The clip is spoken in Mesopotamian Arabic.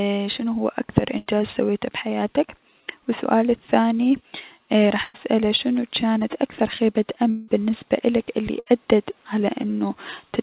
شنو هو اكثر انجاز سويته بحياتك و السؤال الثاني راح اسأله شنو جانت اكثر خيبة امل بالنسبة الك الي ادت على انو